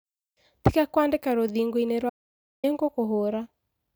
Tĩga kũandĩka rũthingo-inĩ rwa ningũkũhũra.